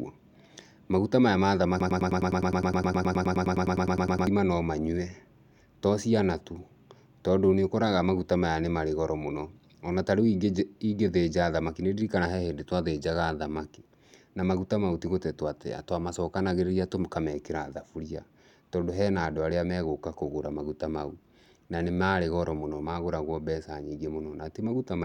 Maguta maya ma thamaki agima no manyue, to ciana tu. Tondũ nĩũkoraga maguta maya nĩ marĩ goro mũno. O na ta rĩu ingĩthĩnja thamaki, nĩ ndirikanaga he hindi twathĩnjaga thamaki, na maguta mau ti gũte twateaga twamacokanagegeria tũkamekĩra thaburia. Tondũ hena andũ arĩa megũka kũgũra maguta mau. Na nĩ marĩ goro mũno, magũragwo mbeca nyingĩ mũno na ti maguta